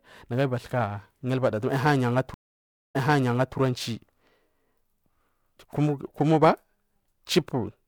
nagu abathika gulbada dun mai yu anfuri turanci kumu ba chip